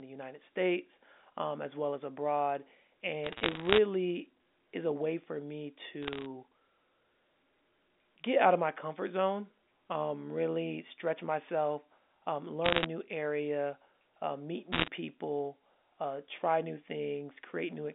the United States um, as well as abroad, and it really is a way for me to get out of my comfort zone, um, really stretch myself, um, learn a new area, uh, meet new people uh, try new things, create new